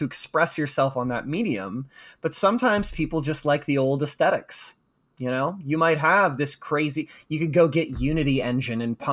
express yourself on that medium, but sometimes people just like the old aesthetics you know, you might have this crazy, you could go get Unity Engine and pump